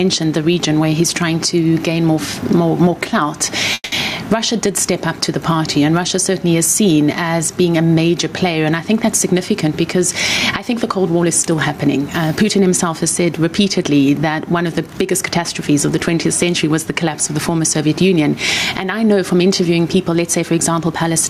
mentioned the region where he's trying to gain more more, more clout. Russia did step up to the party, and Russia certainly is seen as being a major player. And I think that's significant because I think the Cold War is still happening. Uh, Putin himself has said repeatedly that one of the biggest catastrophes of the 20th century was the collapse of the former Soviet Union. And I know from interviewing people, let's say, for example,